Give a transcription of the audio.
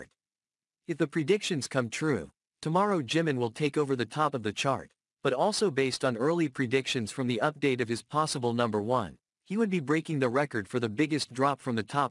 If the predictions come true, tomorrow Jimin will take over the top of the chart, but also based on early predictions from the update of his possible number 1, he would be breaking the record for the biggest drop from the top